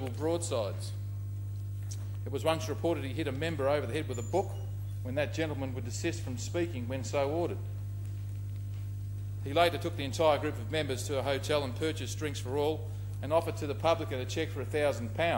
broadsides. It was once reported he hit a member over the head with a book when that gentleman would desist from speaking when so ordered. He later took the entire group of members to a hotel and purchased drinks for all and offered to the publican a cheque for £1,000